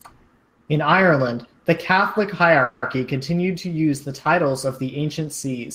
In Ireland, the Catholic hierarchy continued to use the titles of the ancient sees.